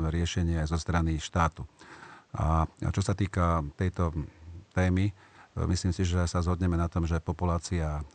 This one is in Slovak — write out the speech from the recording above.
riešenie aj zo strany štátu. A čo sa týka tejto témy, e, myslím si, že sa zhodneme na tom, že populácia